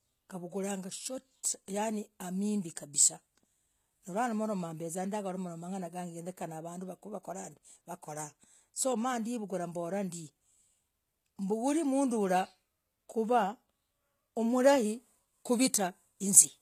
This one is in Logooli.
gavurah short yani amihiimbii kabisa hiwamoromah mbezah ndakamoromah mang'ana gag genyekana vanduu wakorah soo mandiibugulah na mborah ndiibugulah mduu uraah kuvah ummlai kuvitaa hinzii